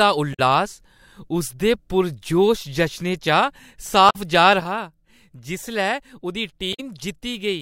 दा उल्लास उसदे पुरजोश जशनै चा साफ जाह्‌र हा जिसलै उʼदी टीम जित्ती गेई।